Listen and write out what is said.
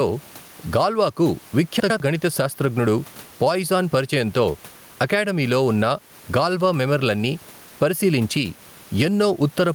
గాల్వాకు విఖ్యాత గణితశాస్త్రజ్ఞడు పాయిసన్ పరిచయంతో అకాడమీలో ఉన్న గాల్వా మెమెర్ లన్నీ పరిశీలించి ఎన్నో ఉత్తర